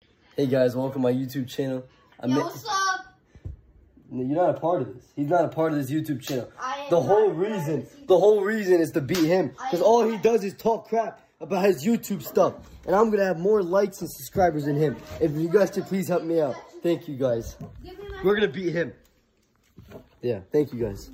Hey guys, welcome to my YouTube channel. I'm Yo, what's up? you're not a part of this. He's not a part of this YouTube channel. The whole reason, the whole reason is to beat him. Because all he does is talk crap about his YouTube stuff. And I'm going to have more likes and subscribers than him. If you guys could please help me out. Thank you guys. We're going to beat him. Yeah, thank you guys.